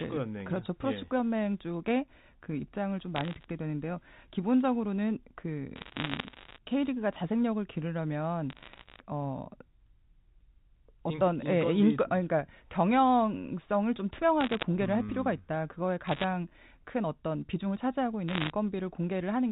예. 프로축구연맹 그렇죠 프로축구연맹 예. 쪽에 그 입장을 좀 많이 듣게 되는데요. 기본적으로는 그이 K리그가 자생력을 기르려면 어 어떤 인, 예, 인 아, 그러니까 경영성을 좀 투명하게 공개를 음. 할 필요가 있다. 그거에 가장 큰 어떤 비중을 차지하고 있는 인건비를 공개를 하는